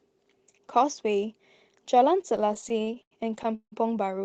Causeway Jalan Selaseh and Kampong Bahru